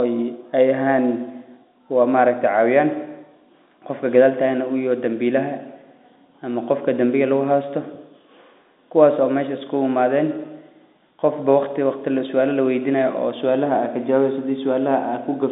xayan kuwa maarakte cawiyan, gofka qadal tagan nah u yaxay gofka dambilaha, ama gofka dambiga laguxaysto, kuwas oo mesh iskulaimaden, gofbo wagti wagti suala lawey dinayo oo suala aad kajawaweyso hadii suala aad kajwawi